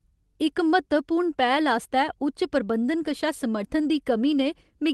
इक म्हत्तवपूर्ण पैह्ल आस्तै उच्च प्रबंधन कशा समर्थन दी कमी ने